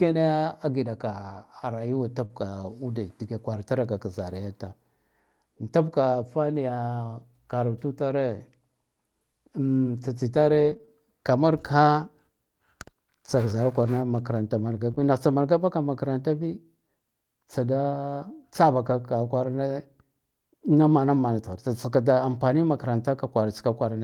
ndikena a giɗaka rayuwa tib ka ude dige kwaratraka zara yan tam an tab ka fanniya karatu tare an tsatsitara kamar ka tsak zara kwarane makranta mangaka nakhtsa mangabaka makarantabi tsada tsabaka kwarane niyam manammata tsatsada amfani makaranta ka kwarane